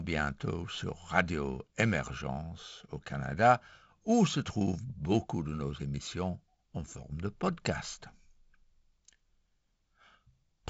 bientôt sur Radio Émergence au Canada où se trouvent beaucoup de nos émissions en forme de podcast.